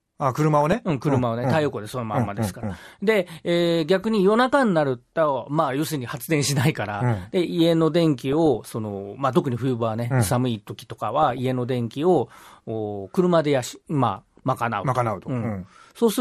あ車をね。うん、車をね、太陽光でそのまんまですから。で、えー、逆に夜中になると、まあ、要するに発電しないから、で、家の電気を、その、まあ、特に冬場はね、寒い時とかは、家の電気を、お車でやし、まあ、賄う。賄うと。うんそうす